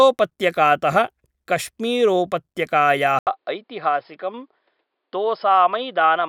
पुञ्चोपत्यकातः कश्मीरोपत्यकायाः ​​ऐतिहासिकं तोसामैदानमार्गम्